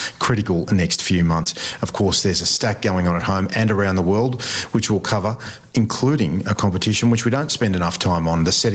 critical next few months. Of course, there's a stack going on at home and around the world, which we'll cover including a competition which we don't spend enough time on, the Serie